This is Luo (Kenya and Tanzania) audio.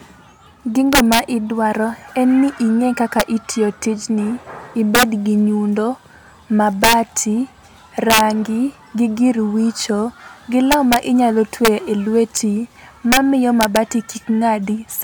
Gigo ma idwaro en ni ing'e kaka itiyo tijni ibedgi nyundo, mabati, rangi gi gir wicho gi law ma inyalo twe e lweti mamiyo mabati kik ng'adi